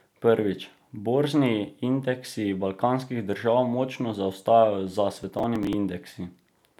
Prvič, borzni indeksi balkanskih držav močno zaostajajo za svetovnimi indeksi.